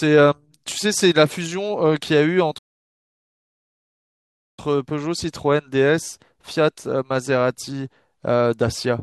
euh, tu sais, c'est la fusion euh, qu'il y a eu entre Peugeot, Citroën, DS, Fiat, euh, Maserati, euh, Dacia.